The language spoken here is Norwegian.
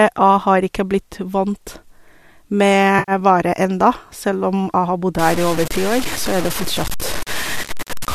Jeg har ikke blitt vant med været enda, selv om jeg har bodd her over ti år, så er det fortsatt